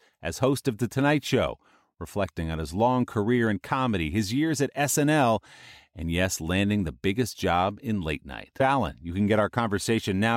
as host of The Tonight Show, reflecting on his long career in comedy, his years at SNL, and yes, landing the biggest job in late night. Fallon. You can get our conversation now